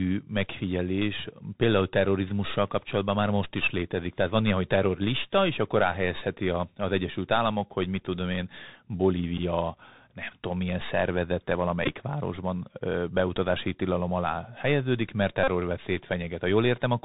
megfigyelés például terrorizmussal kapcsolatban már most is létezik. Tehát van ilyen, hogy terrorlista, és akkor ráhelyezheti a, az Egyesült Államok, hogy mit tudom én, Bolívia, nem tudom, milyen szervezete valamelyik városban ö, beutazási tilalom alá helyeződik, mert terrorveszélyt fenyeget. Ha jól értem, akkor